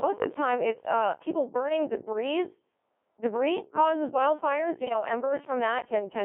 most of the time it's uh, people burning debris. Debris causes wildfires. You know, embers from that can can